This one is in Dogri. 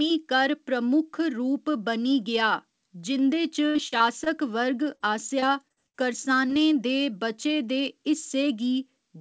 कर प्रमुख रूप बनी गेआ जिं'दे च शासक वर्ग आसेआ करसानें दे बचे दे हिस्से गी